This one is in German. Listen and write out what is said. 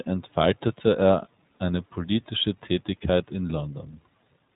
entfaltete er eine politische Tätigkeit in London.